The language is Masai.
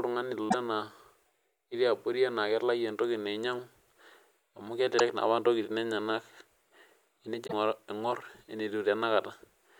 oltung'ani enaa ketii abori anaa kelayu entoki nainyang'u amu kelelek naapa ntokitin enyanak teniji aing'orr enatiu tenakata